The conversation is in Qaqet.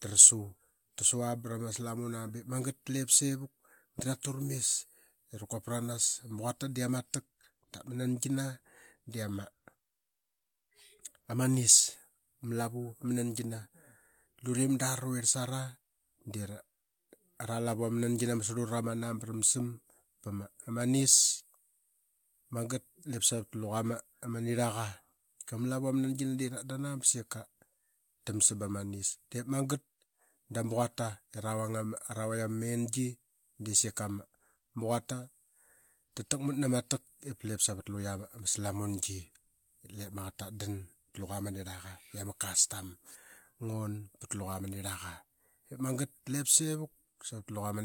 Da ra suta rama slamun aa ba ip magat da lip sevuk da raturamis. Ama quata de ama tak dap ma nangina de amanis. Ama lavu ma nangina lure mada raruirl sara dera lavu ama sarlura raman aa ba ram sam pa ma nis ip diip savat luqa ma nirlaqa. Tika ama lavu ama nangina di ratdan aa ba ramsam ba manis. Diip mangat da ma quata araqik luya maslamngi. Lep ma qaqet tadan pat luqa man nirlaqa. I ama custom ngar on bra qa pat luya ma nirlaqa. Ip magat ip lep sivuk savat liqa ma